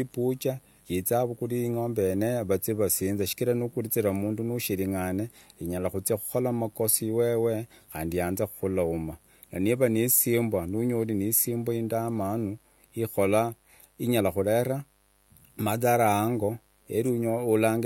butcher ize avuhure ing’mbe yeneyo vazie vasinze shichira nugurizire mundu nushiring’ane inyara kuzihukora magoso iweneo khadhi yanze humulauma naniiva nisimbwa indamanu inyarakurera malhara aango heri urange